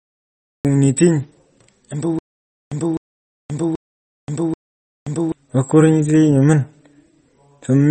nywininyetenyi. Ombowolo ghaa koro nyete le yee nyoman